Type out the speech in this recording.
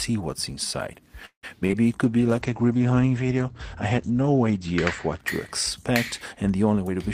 what's inside. Maybe it could be like a Gribby hunting video? I had no idea of what to expect and the only way to be